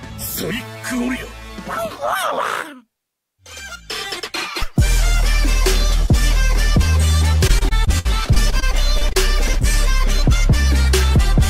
サイックオリア